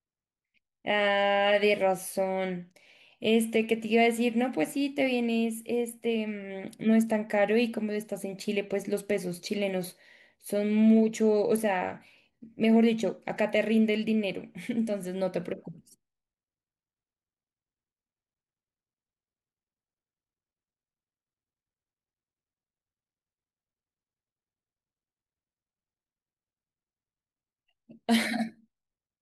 Ah, de razón. Este, ¿qué te iba a decir? No, pues sí, te vienes, este, mm, no es tan caro y como estás en Chile, pues los pesos chilenos son mucho, o sea, mejor dicho, acá te rinde el dinero, entonces no te preocupes.